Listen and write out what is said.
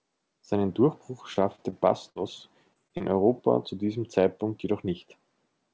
Seinen Durchbruch schaffte Bastos in Europa zu diesem Zeitpunkt jedoch nicht.